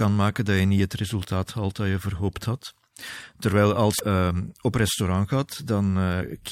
kan maken, dat je niet het resultaat haalt dat je verhoopt had. Terwijl als ehm, op restaurant gaat, dan eh,